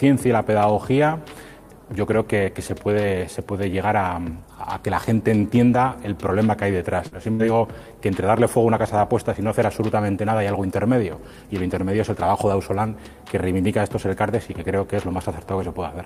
conciencia y la pedagogía yo creo que, se, puede, llegar a, que la gente entienda el problema que hay detrás. siempre digo que entre darle fuego a una casa de apuestas y no hacer absolutamente nada hay algo intermedio. Y el intermedio es el trabajo de Ausolan que reivindica estos elcartes y que creo que es lo más acertado que se puede